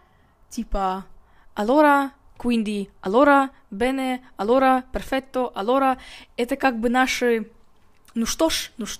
типа «Алора», «Куинди», «Алора», «Бене», «Алора», «Перфетто», «Алора». Это как бы наши «ну что ж», «ну что